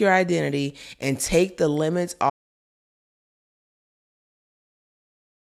your identity and take the limits off